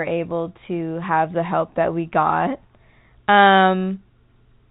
able to have the help that we got. Um,